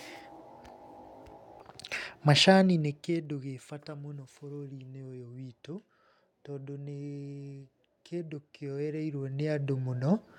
Macani nĩ kĩndũ gĩ bata mũno bũrũri-inĩ ũyũ witũ, tondũ nĩ kĩndũ kĩoyereirwo nĩ andũ mũno